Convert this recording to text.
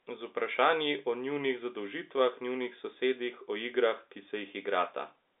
Z vprašanji o njunih zadolžitvah, njunih sosedih, o igrah, ki se jih igrata.